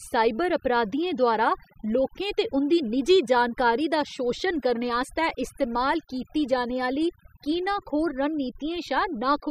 cyber अपराधियें द्वारा लोकें ते उं'दी निजी जानकारी दा शोशन करने आस्तै इस्तेमाल कीती जाने आह्‌ली कीनाखोर रणनीतियें शा नाखुश